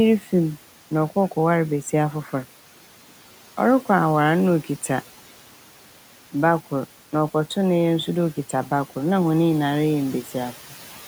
yer fi m' na ɔkɔɔ kɔwar basia fofor, ɔrokɔ awar no na a okitsa ba kor na ɔkɔtoo ne yer no so dɛ okitsa ba kor na hɔn ne nyinara yɛ mbasiafo.